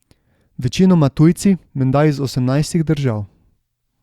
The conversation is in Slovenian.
Večinoma tujci, menda iz osemnajstih držav.